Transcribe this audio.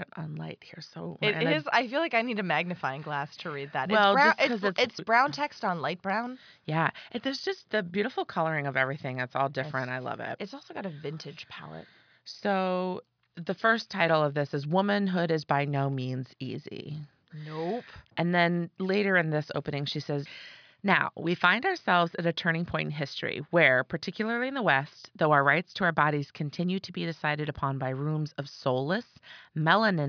on light here. So it is. I, I, feel like I need a magnifying glass to read that. Well, it's brown, it's, it's, it's, brown text on light brown. Yeah, it, there's just the beautiful coloring of everything. It's all different. It's, I love it. It's also got a vintage palette. So the first title of this is "Womanhood is by no means easy." Nope. And then later in this opening, she says. Now, we find ourselves at a turning point in history where, particularly in the West, though our rights to our bodies continue to be decided upon by rooms of soulless,